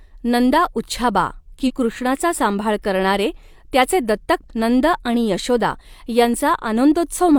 'नंदा उच्छाबा' कृष्णाचा सांभाळ करणारे त्याचे दत्तक नंद आणि यशोदा यांचा आनंदोत्सव